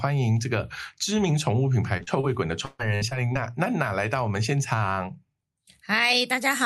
欢迎这个知名宠物品牌臭味滚的创办人夏琳娜娜娜来到我们现场。嗨，大家